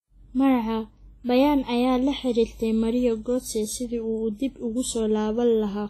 (Marca) Bayern ayaa la xiriirtay Mario Gotze sidii uu dib ugu soo laaban lahaa